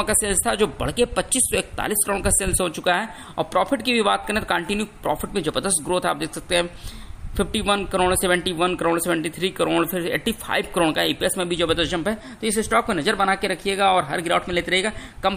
का सेल्स था जो बढ़ के पच्चीस करोड़ का सेल्स हो चुका है और प्रॉफिट की भी बात करें तो कंटिन्यू प्रॉफिट में ज़बरदस्त ग्रोथ आप देख सकते हैं 51 करोड़ 71 करोड़ 73 करोड़ फिर 85 करोड़ का ई में भी जबरदस्त जंप है तो इस स्टॉक को नजर बना के रखिएगा और हर गिरावट में लेते रहेगा